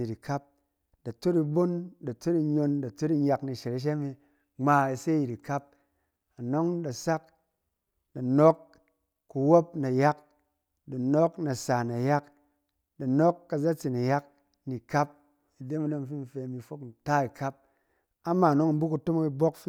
ikap, da tot íbong, da tot ínyon, da tot ínyak ni ishɛrɛshɛ me, ngma i se ayɛt ikap. Anɔng da sak da nɔɔk kuwɔp nayak, da nɔɔk nasa nayak, da nɔɔk kazatse nayak ni kap. Ide me dɔng fi in fɛ, imi fok nta ikap. Ama nɔng in bi kutomong ibɔk fin